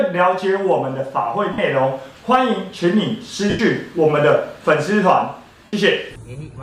了解我们的法会内容，欢迎请你私讯我们的粉丝团。谢谢。